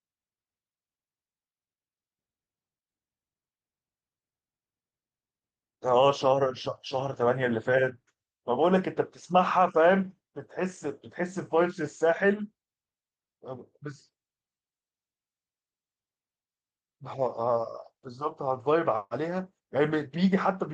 اه شهر ش- شهر 8 اللي فات فبقول لك انت بتسمعها فاهم بتحس بتحس بفايبس الساحل هو- آه، بالظبط هتفايب عليها يعني بي- بيجي حتى بي-